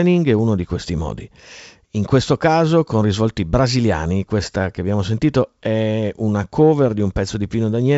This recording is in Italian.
è uno di questi modi. In questo caso, con risvolti brasiliani, questa che abbiamo sentito è una cover di un pezzo di Pino Daniele,